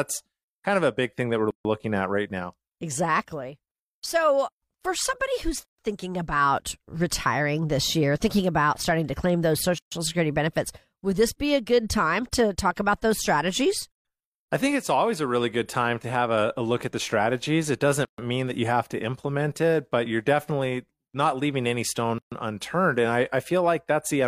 that's kind of a big thing that we're looking at right now. Exactly. So for somebody who's thinking about retiring this year, thinking about starting to claim those Social Security benefits, would this be a good time to talk about those strategies? I think it's always a really good time to have a, a, look at the strategies. It doesn't mean that you have to implement it, but you're definitely not leaving any stone unturned. And I, I feel like that's the